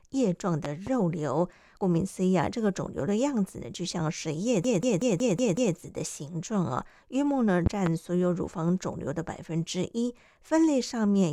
叶状的肉瘤，顾名思义啊，这个肿瘤的样子呢就像是叶子的形状啊。约莫呢占所有乳房肿瘤的百分之一，分类上面